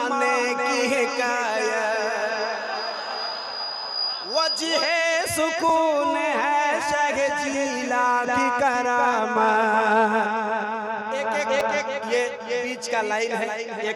की हिकायत वजह सुकून है शह जीला की करामा एक एक एक एक ये बीच का लाइन है